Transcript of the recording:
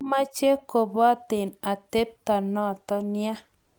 maameche kuboten atebto noto ya